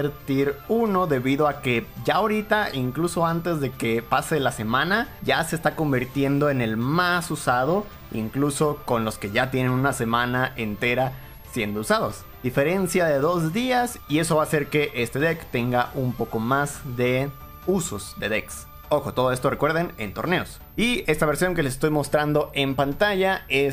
tier 1 debido a que ya ahorita, incluso antes de que pase la semana, ya se está convirtiendo en el más usado. Incluso con los que ya tienen una semana entera siendo usados diferencia de dos días y eso va a hacer que este deck tenga un poco más de usos de decks. Ojo, todo esto recuerden en torneos. Y esta versión que les estoy mostrando en pantalla es